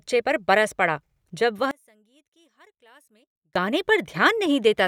बच्चे पर बरस पड़ा जब वह संगीत की हर क्लास में गाने पर ध्यान नहीं देता